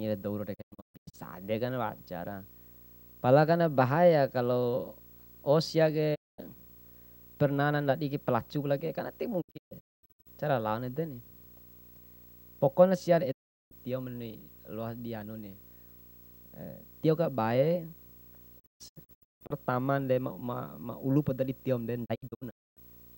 lao dou deksre biasapa edekan wajara, pala kanna bahaya kalo, oh siake pernana ndadi kai pelacurke, kan timungkinke ncara laon edeni. Pokokna siare tiomuni loasi dianuni, tio kabae ma pertama nde ma- ma- maulu poda di tiomde ndai douna,